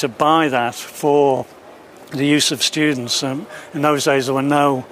to buy that for the use of students. Um, in those days, there were no